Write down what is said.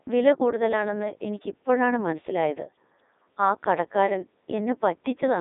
വില കൂടുതലാണെന്ന് എനിക്ക് ഇപ്പോഴാണ് മനസ്സിലായത്; ആ കടക്കാരൻ എന്നെ പറ്റിച്ചതാണ്.